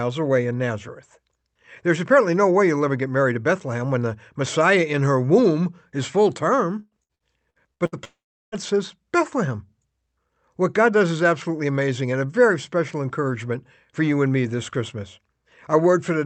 miles away in Nazareth. There's apparently no way you'll ever get Mary to Bethlehem when the Messiah in her womb is full term. But the plan says Bethlehem. What God does is absolutely amazing and a very special encouragement for you and me this Christmas. Our word for today